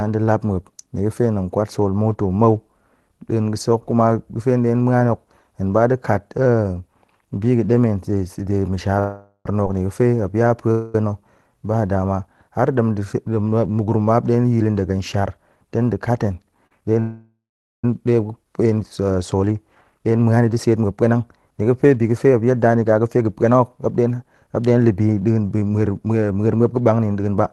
de lap muop nie ga̱fe tong kwat sol moto mau, nɗa̱a̱n ga̱sek kuma ga̱fe hen ɗe muan hok, hen ba ɗe kat bi ga̱ ɗemen se-se-de- məshar na̱ nie ga̱fe muop ya pue na̱ ba dama har ɗem fe mu gurum ma muop ɗe yil yi gagang nshar tong ɗe kat hen pen sol yi ɗe muan ni ɗe seet muap puanang, nie ga̱fe bi ga̱fe muop yadda nita̱ ka ga̱fe puanang hok muap ɗe- muap ɗe na li bi yi məer muap ga̱ ɓang na̱ nḏa̱a̱n ba,